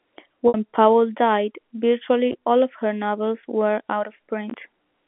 When Powell died, virtually all of her novels were out of print.